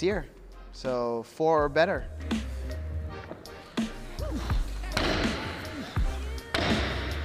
year. So four or better.